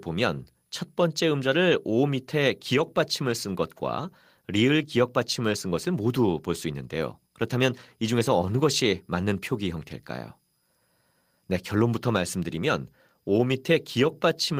보면 첫 번째 음자를 오 밑에 기억 받침을 쓴 것과 리을 기억 받침을 쓴 것을 모두 볼 수 있는데요. 그렇다면 이 중에서 어느 것이 맞는 표기 형태일까요? 네, 결론부터 말씀드리면 오 밑에 기억 받침을